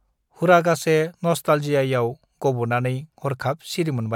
हुरागासे नष्टालजियायाव गबनानै हरखाब सिरिमोनबाय